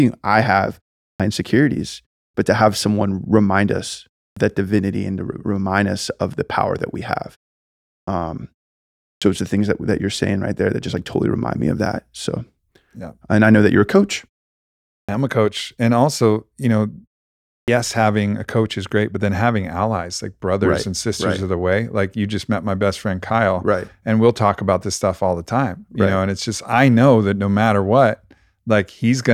being, I have my insecurities, but to have someone remind us of that divinity and to remind us of the power that we have. Um, so it's the things that, that you're saying right there that just like totally remind me of that. So, yeah. And I know that you're a coach. am a coach. And also, you know, yes, having a coach is great, but then having allies like brothers right. and sisters right. of the way, like you just met my best friend Kyle. Right. And we'll talk about this stuff all the time, you right. know, and it's just, I know that no matter what, like he's going